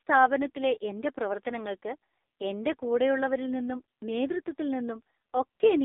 സ്ഥാപനത്തിലെ എന്‍റെ പ്രവർത്തനങ്ങൾക്ക് എന്‍റെ കൂടെയുള്ളവരിൽ നിന്നും നേതൃത്വത്തിൽ നിന്നും ഒക്കെയെനിക്ക്